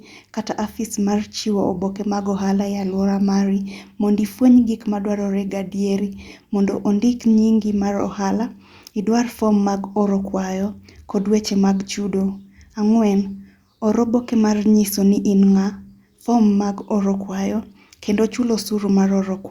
kata ofis mar chiwo oboke mag ohala e aluora mari mond ifweny gik madwarore gadieri mondo ondik nyingi mar ohala. Idwar form mag oro kwayo kod weche mag chudo. Ang'wen. Or oboke mar nyiso ni in ng'a. Form mag oro kwayo kendo chulo usuro mar oro